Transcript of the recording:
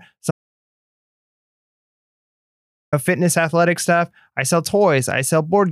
some know, fitness, athletic stuff. I sell toys. I sell board